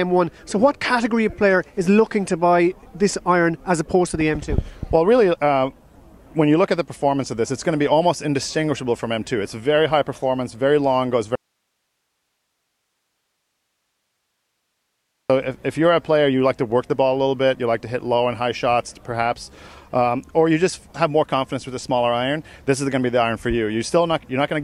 M1. So what category of player is looking to buy this iron as opposed to the M2? Well, really, uh, when you look at the performance of this, it's going to be almost indistinguishable from M2. It's very high performance, very long, goes very So if, if you're a player, you like to work the ball a little bit, you like to hit low and high shots, perhaps um, or you just have more confidence with a smaller iron, this is going to be the iron for you. You're still not you're not going to